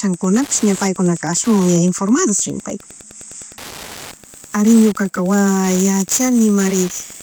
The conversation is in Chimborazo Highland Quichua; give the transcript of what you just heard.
yachankunapish paykunaka ashuwan informado chi paikuna. Ari ñukaka yachanimani